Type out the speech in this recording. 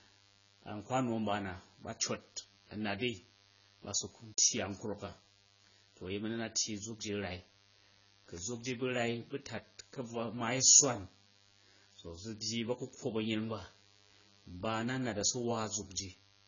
a̱n kwane nba na ba cot a̱ nati ba su tyi a̱m kroka, to a̱yemi nu a̱ma tyi zuk ji u̱ rai ku̱ zuk ji bu̱ rai su̱ kat ka̱buwa u maai sswan so zu byyi ba̱kukkwo ba̱nyring ba nba a̱ na nat a̱ su wa zuk ji,